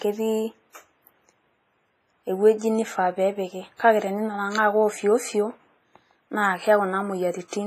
ketii ewueji nifaa pepiki naa eninang'aa naa ovyovyo na keyauu na moyiaritin